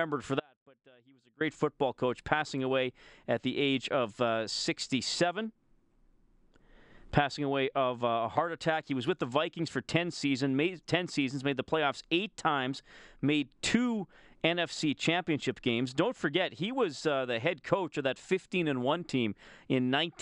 for great football coach, passing away at the age of uh, 67 passing away of uh, a heart attack. He was with the Vikings for 10 seasons. made 10 seasons, made the playoffs 8 times, made 2 NFC championship games. Don't forget he was uh, the head coach of that 15 and 1 team in